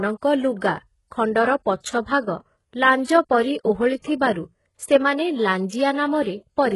ଲୁଗା ଖଣ୍ଡର ପଛଭାଗ ଲାଞ୍ଜ ପରି ଓହଳିଥିବାରୁ ସେମାନେ ଲାଞ୍ଜିଆ ନାମରେ